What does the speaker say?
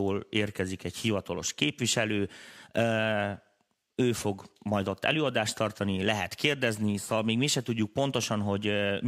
érkezik egy hivatalos képviselő, ő fog majd ott előadást tartani, lehet kérdezni, szóval még mi se tudjuk pontosan, hogy